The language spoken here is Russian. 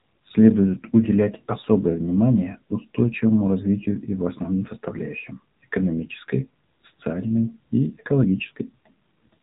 Следует уделять особое внимание устойчивому развитию и его основным составляющим — экономической, социальной и экологической.